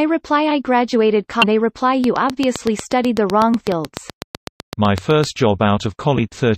reply I graduated college they reply you obviously studied the wrong fields. My first job out of college paid